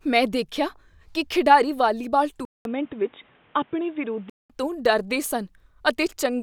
ਮੈਂ ਦੇਖਿਆ ਕੀ ਖਿਡਾਰੀ ਵਾਲੀਬਾਲ ਟੂਰਨਾਮੈਂਟ ਵਿੱਚ ਆਪਣੇ ਵਿਰੋਧੀਆਂ ਤੋਂ ਡਰਦੇ ਸਨ ਅਤੇ ਚੰਗਾ